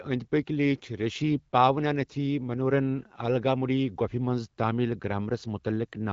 انٛدۍ پٔکۍ، لیٚچھ ریشی پاونانتھی منیورن الگامڈھی گۄپھہ منٛز تامل گرٛامرَس متعلق